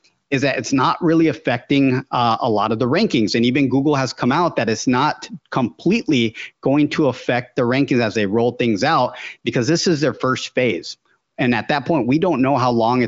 is that it's not really affecting uh, a lot of the rankings. And even Google has come out that it's not completely going to affect the rankings as they roll things out because this is their first phase. And at that point, we don't know how long it's